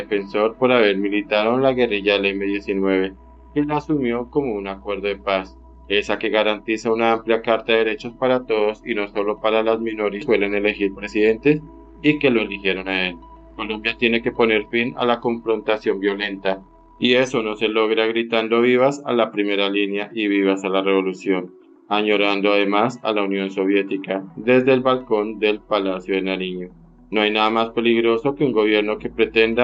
defensor por haber militado en la guerrilla del M-19, que la asumió como un acuerdo de paz esa que garantiza una amplia carta de derechos para todos y no solo para las minorías suelen elegir presidentes y que lo eligieron a él. Colombia tiene que poner fin a la confrontación violenta y eso no se logra gritando vivas a la primera línea y vivas a la revolución, añorando además a la Unión Soviética desde el balcón del Palacio de Nariño. No hay nada más peligroso que un gobierno que pretenda